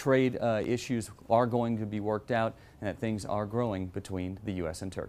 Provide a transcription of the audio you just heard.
trade uh, issues are going to be worked out and that things are growing between the U.S. and Turkey.